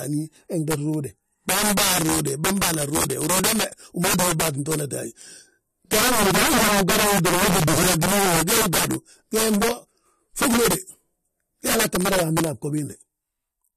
ndaani yete nruude. Baaban ruude, bâa baana ruude, uruude hembe wi ma tínga bâa ttin ntoonate agiti. Garaŋ we njoolo njali ugaraŋ wi doroŋ we gí gihúra gi ma húri yaa ge ugaadu, ge mbo, fo gilóode; we halaa tta mada yaantini we a bgo biinde.